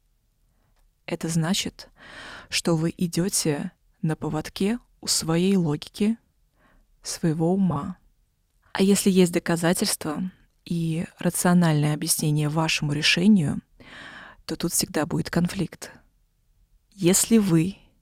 Это значит, что вы идете на поводке у своей логики, своего ума. А если есть доказательства и рациональное объяснение вашему решению, то тут всегда будет конфликт. Если вы